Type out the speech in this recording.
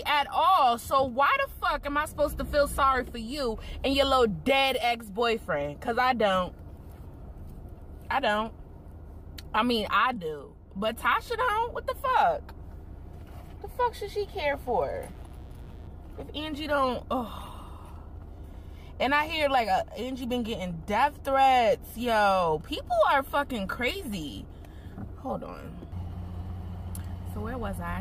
at all. So why the fuck am I supposed to feel sorry for you and your little dead ex-boyfriend? Because I don't. I don't. I mean, I do. But Tasha don't? What the fuck? What the fuck should she care for? If Angie don't... Oh. And I hear like uh, Angie been getting death threats. Yo, people are fucking crazy. Hold on. So where was I? I